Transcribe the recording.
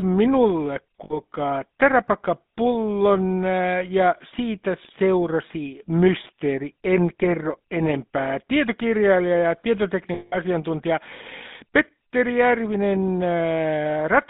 minulle, kuulkaa, terapakapullon äh, ja siitä seurasi mysteeri. En kerro enempää. Tietokirjailija ja tietotekniikan asiantuntija Petteri Järvinen äh,